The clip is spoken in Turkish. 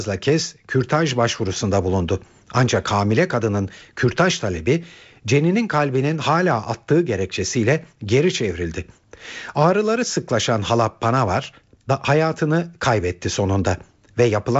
kez kürtaj başvurusunda bulundu. Ancak hamile kadının kürtaj talebi Ceninin kalbinin hala attığı gerekçesiyle geri çevrildi. Ağrıları sıklaşan Halappanavar da hayatını kaybetti sonunda ve yapılan